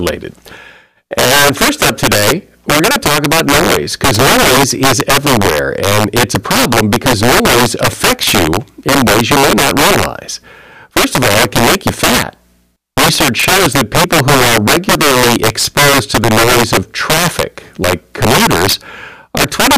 related. And first up today, we're going to talk about noise because noise is everywhere and it's a problem because noise affects you in ways you may not realize. First of all, it can make you fat. Research shows that people who are regularly exposed to the noise of traffic, like commuters, are